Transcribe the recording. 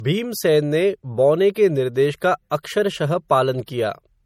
भीमसेन ने, बौने के निर्देश का, अक्षरशः पालन किया